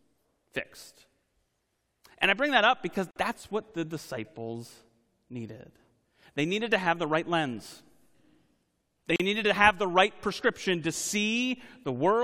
fixed. And I bring that up because that's what the disciples needed. They needed to have the right lens. They needed to have the right prescription to see the world,